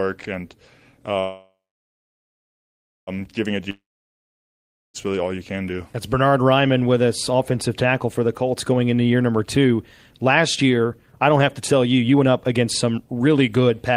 work and um, giving it your really all you can do. That's Bernhard Raimann with us, offensive tackle for the Colts, going into year number two. Last year, I don't have to tell you, you went up against some really good pass